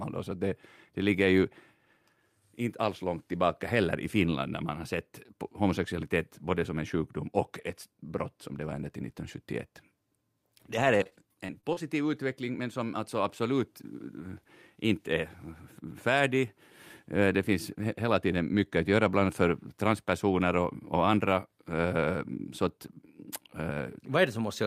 då, så det, det ligger ju inte alls långt tillbaka heller i Finland när man har sett homosexualitet både som en sjukdom och ett brott som det var ända till 1971. Det här är en positiv utveckling, men som alltså absolut eh, inte är färdig. Eh, det finns hela tiden mycket att göra, bland annat för transpersoner och, och andra. Eh, så att, Vad är det som måste